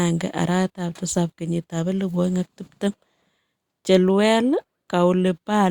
11/07/2020: Chilwell, Koulibaly,